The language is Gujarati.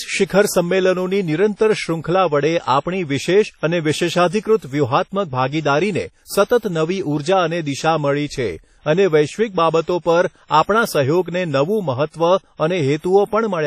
શિખર સંમેલનોની નિરંતર શ્રુંખલા વડે આપણી વિશેષ અને વિશેષઅધિકૃત વ્યુહાત્મક ભાગીદારીને સતત નવી ઊર્જા અને દિશા મળી છે અને વૈશ્વિક બાબતો પર આપણા સહયોગને નવું મહત્ત્વ અને હેતુઓ પણ